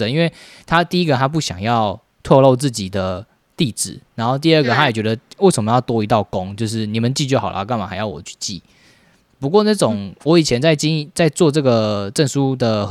者，因为他第一个他不想要透露自己的地址，然后第二个他也觉得为什么要多一道工，就是你们寄就好了，干嘛还要我去寄？不过那种，我以前在经在做这个证书的